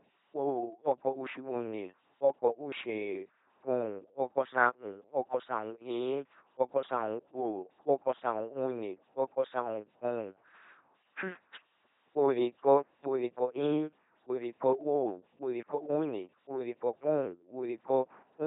uu, oko uxi oni, oko uxi kom, oko xaon, oko xaun iin, oko xaun uu, oko xaon oni, oko xaon kom, udiko, udiko iin, udiko uu, idiko oni, udiko kom, udiko